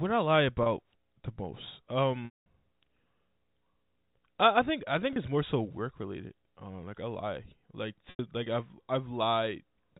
what I lie about the most. Um I, I think I think it's more so work related. Um like I lie. Like to like I've I've lied